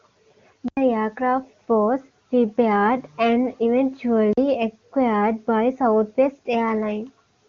The aircraft was repaired and eventually acquired by Southwest Airlines.